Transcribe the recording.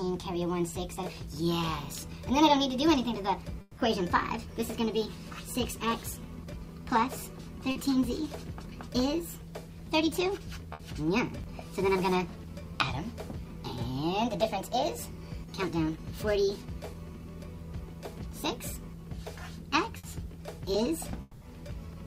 carry a 1, 6, seven. Yes. And then I don't need to do anything to the equation 5. This is going to be 6x plus 13z is 32. Yeah. So then I'm gonna add them. And the difference is, countdown, 46. X is,